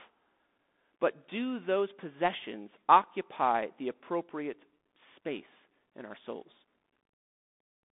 but do those possessions occupy the appropriate space in our souls?